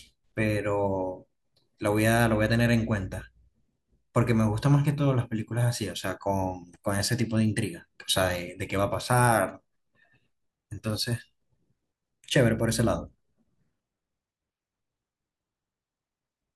pero la voy a, la voy a tener en cuenta. Porque me gustan más que todo las películas así, o sea, con, con ese tipo de intriga, o sea, de, de qué va a pasar. Entonces, chévere por ese lado.